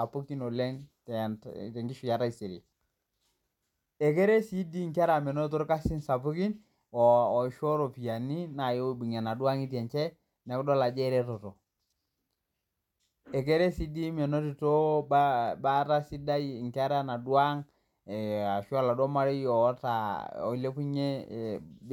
sapukin oleng te nkishuie taisere. Ekeret sii dii inkera menotito ilkasin sapukin oisho iropiyiani naapo aibung'ie enaduo ang'itie enche, naaku idol ajo ereteto. Ekeret si dii menotito baata sidai inkera enaduo aang' ashu eladuo ormarei ootaa oilepunye